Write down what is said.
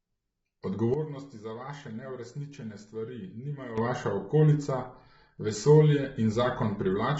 Odgovornosti za vaše neuresničene stvari nimajo vaša okolica, vesolje in zakon